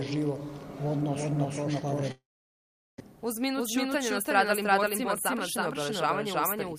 život u odnosu na prošla vremena. Uz minut čutanja na stradalim borcima završeno je obeležavanje ustaničke